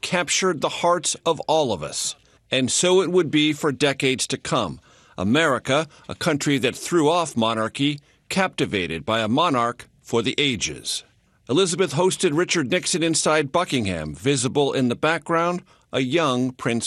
captured the hearts of all of us. And so it would be for decades to come. America, a country that threw off monarchy, captivated by a monarch for the ages. Elizabeth hosted Richard Nixon inside Buckingham, visible in the background, a young Prince